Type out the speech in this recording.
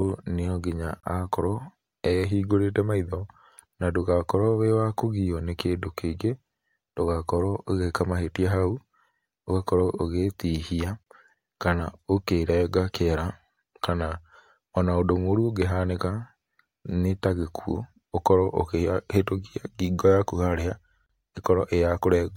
no ngĩnya akorwo ehĩngũrĩte maitho na ndũgakũrwo wĩ wa kũgĩo nĩ kĩndũ kĩngĩ ndũgakorwo ũgĩka mahĩtĩa haũ, ũgakorwo ũgĩgĩtihĩa kana ũkĩrenga kĩara kana ona ũndũ morũ ũngĩhanĩka nĩ ta gĩkũo ũkorwo ũkĩhĩtũkĩa ngĩngo yakũ harĩa ĩgakorwo ĩ ya kũrengwo